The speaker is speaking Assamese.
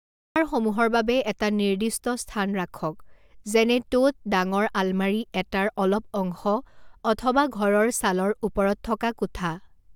উপহাৰসমূহৰ বাবে এটা নিৰ্দিষ্ট স্থান ৰাখক যেনে টোট ডাঙৰ আলমাৰি এটাৰ অলপ অংশ অথবা ঘৰৰ চালৰ ওপৰত থকা কোঠা।